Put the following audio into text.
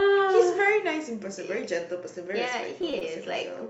he's very nice in person very gentle person very respectful